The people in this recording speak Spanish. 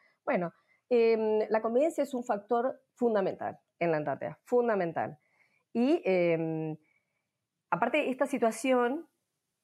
bueno, em, la convivencia es un factor fundamental en la Antártida, fundamental. Y aparte em, aparte esta situación